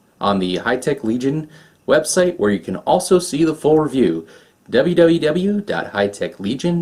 on the HiTech Legion website where you can also see the full review www.hitechlegion.com.